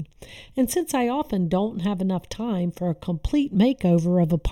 And since I often don't have enough time for a complete makeover of a part